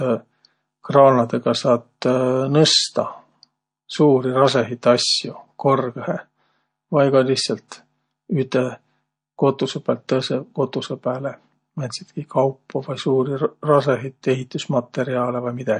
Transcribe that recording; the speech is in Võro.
kraanadõga saat nõstaq suuri rasõhit asjo korgõhe vai ka lihtsält üte kotusõ päält tõõsõ kotusõ pääle määntsitki kaupo vai suuri rasõhit ehitüsmatõrjaalõ vai